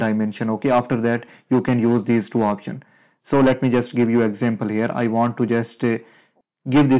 dimension. Okay, after that you can use these two options. So let me just give you example here. I want to just uh, give this